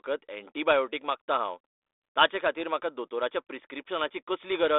फकत एण्टिबायोटीक मागतां हांव! ताचेखातीर म्हाका दोतोराच्या प्रिस्क्रिप्शनाची कसली गरज?